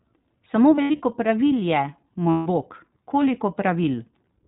Samo veliko pravil je, Bog, koliko pravil!